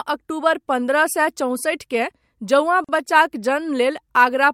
अक्टूबर पन्द्रह सए चौसठिकेँ, जौआँ बच्चाक जन्म लेल, आगरा